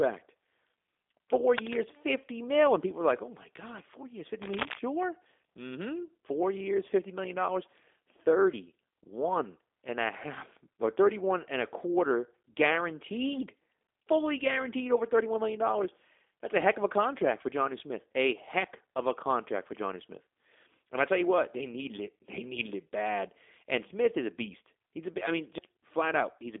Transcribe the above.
Four years, 50 mil. And people are like, oh my God, four years, fifty mil." You sure? Mm hmm. Four years, $50 million, 31 and a half or 31 and a quarter guaranteed, fully guaranteed over $31 million. That's a heck of a contract for Jonnu Smith. A heck of a contract for Jonnu Smith. And I tell you what, they needed it. They needed it bad. And Smith is a beast. He's a, I mean, just flat out, he's a